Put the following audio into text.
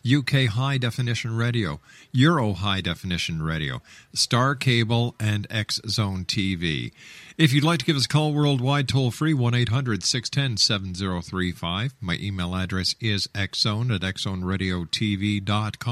UK High Definition Radio, Euro High Definition Radio, Star Cable, and X Zone TV. If you'd like to give us a call worldwide, toll free 1 800 610 7035. My email address is xzone at xzoneradiotv.com.